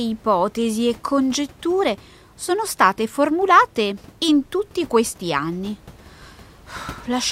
ipotesi e congetture sono state formulate in tutti questi anni. Lasciamo